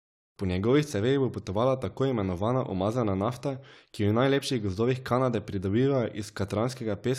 Po njegovih ceveh bo potovala tako imenovana umazana nafta, ki jo v najlepših gozdovih Kanade pridobivajo iz katranskega